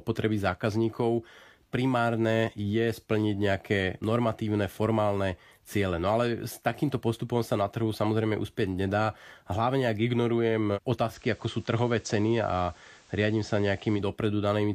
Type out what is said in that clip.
potreby zákazníkov, primárne je splniť nejaké normatívne, formálne ciele. No ale s takýmto postupom sa na trhu samozrejme uspieť nedá. Hlavne ak ignorujem otázky, ako sú trhové ceny a riadím sa nejakými dopredu danými